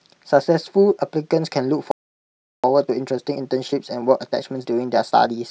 successful applicants can look forward to interesting internships and work attachments during their studies